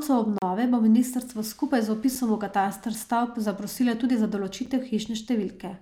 obnove bo ministrstvo skupaj z vpisom v kataster stavb zaprosilo tudi za določitev hišne številke.